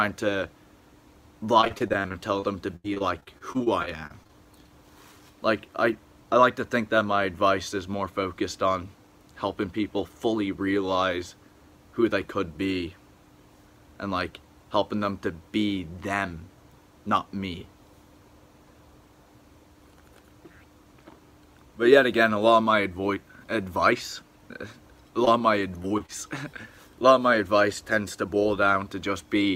to lie to them and tell them to be like who I am. Like I, I like to think that my advice is more focused on helping people fully realize who they could be and like helping them to be them, not me. But yet again, a lot of my advice, a lot of my advice, a lot of my advice tends to boil down to just be